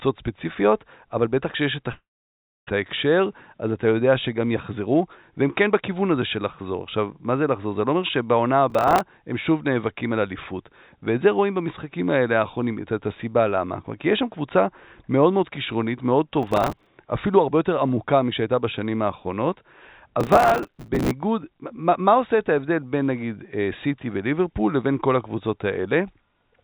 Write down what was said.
ספציפיות, אבל בטח כשיש את ההקשר, אז אתה יודע שגם יחזרו, והם כן בכיוון הזה של לחזור. עכשיו, מה זה לחזור? זה לא אומר שבעונה הבאה הם שוב נאבקים על אליפות. ואת זה רואים במשחקים האלה האחרונים, את, את הסיבה למה. כי יש שם קבוצה מאוד מאוד כישרונית, מאוד טובה, אפילו הרבה יותר עמוקה משהייתה בשנים האחרונות. אבל בניגוד, מה, מה עושה את ההבדל בין נגיד אה, סיטי וליברפול לבין כל הקבוצות האלה?